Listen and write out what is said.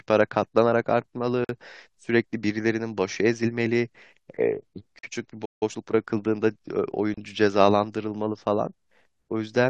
para katlanarak artmalı, sürekli birilerinin başı ezilmeli, e, küçük bir boşluk bırakıldığında e, oyuncu cezalandırılmalı falan. O yüzden